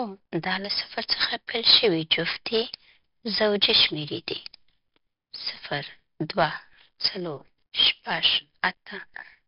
هو، دا له صفر څخه پیل شوي جفتي زوجي شمېرې دي: صفر دوه څلور شپږ ات